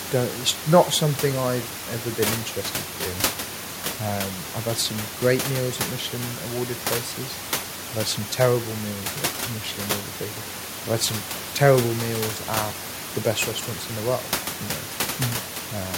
don't, it's not something I've ever been interested in. Um, I've had some great meals at Michelin awarded places. I've had some terrible meals at Michelin awarded places. I've had some terrible meals at the best restaurants in the world. You know, mm-hmm.